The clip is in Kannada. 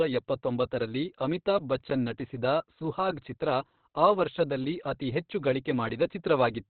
ಎಪ್ಪತ್ತೊಂಬತ್ತರಲ್ಲಿ, ಅಮಿತಾಬ್ ಬಚ್ಚನ್ ನಟಿಸಿದ ಸುಹಾಗ್ ಚಿತ್ರ ಆ ವರ್ಷದಲ್ಲಿ ಅತಿ ಹೆಚ್ಚು ಗಳಿಕೆ ಮಾಡಿದ ಚಿತ್ರವಾಗಿತ್ತು.